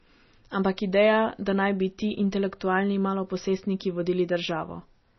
Ampak ideja, da naj bi ti intelektualni maloposestniki vodili državo!